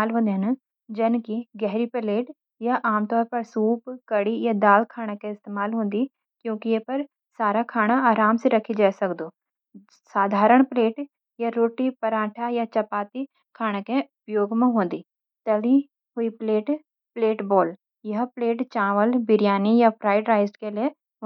हों दीन, जन की: गहरी प्लेट – यह आमतौर पर सूप, करी या दाल खाने के लिए इस्तेमाल होदी, क्योंकि इ पर सारा खाना आराम से रखा जा सकदु । साधारण प्लेट – यह रोटियां, पराठे या चपाती खाने के लिए उपयोग म होदी। तली हुई प्लेट (प्लेट-बोल) – यह प्लेट चावल, बिरयानी या फ्राइड राइस के लिए